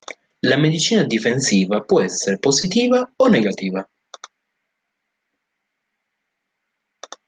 La medicina difensiva può essere positiva o negativa.